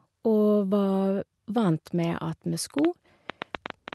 Og var vant med at vi sko